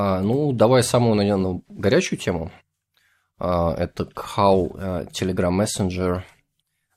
А, ну, давай самую, наверное, горячую тему. А, это how а, Telegram Messenger